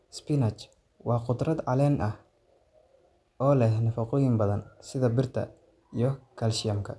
Spinach: Waa khudrad caleen ah oo leh nafaqooyin badan sida birta iyo kaalshiyamka.